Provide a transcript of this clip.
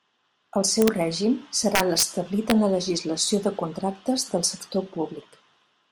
El seu règim serà l'establit en la legislació de contractes del sector públic.